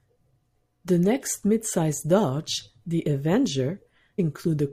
The next midsize Dodge, the Avenger, include a